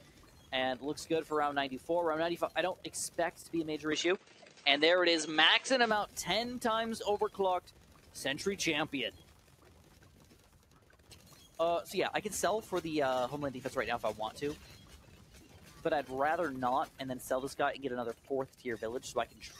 and looks good for round 94. Round 95, I don't expect to be a major issue. And there it is, maxing him out 10 times overclocked, Sentry Champion. Uh, so yeah, I can sell for the uh, Homeland Defense right now if I want to. But I'd rather not and then sell this guy and get another 4th tier village so I can